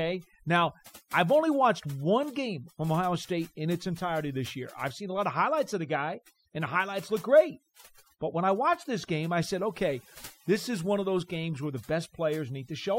Okay? Now, I've only watched one game from Ohio State in its entirety this year. I've seen a lot of highlights of the guy, and the highlights look great. But when I watched this game, I said, okay, this is one of those games where the best players need to show